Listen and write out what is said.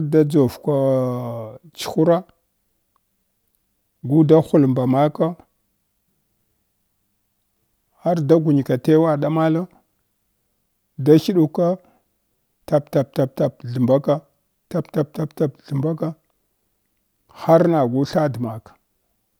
da dʒorka chura guda hulmba maka, har da gunka tewa ɗamalo da hyɗuk ka kat-kat-kat thambalka, kat-kat-kat thambaka har nagu thadmak.